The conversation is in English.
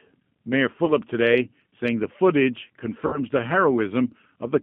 Mayor Fulop today saying the footage confirms the heroism of the